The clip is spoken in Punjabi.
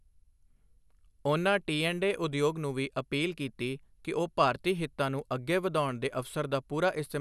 ਉਨ੍ਹਾਂ ਟੀਐਂਡਏ ਉਦਯੋਗ ਨੂੰ ਵੀ ਅਪੀਲ ਕੀਤੀ ਕਿ ਉਹ ਭਾਰਤੀ ਹਿੱਤਾਂ ਨੂੰ ਅੱਗੇ ਵਧਾਉਣ ਦੇ ਅਵਸਰ ਦਾ ਪੂਰਾ ਇਸਤੇਮਾਲ